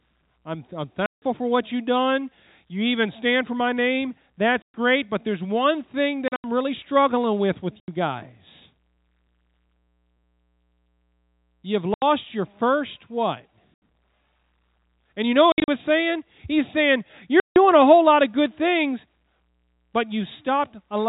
I'm, I'm thankful for what you've done. You even stand for my name. That's great. But there's one thing that I'm really struggling with with you guys. You've lost your first what? And you know what he was saying? He's saying, You're doing a whole lot of good things, but you stopped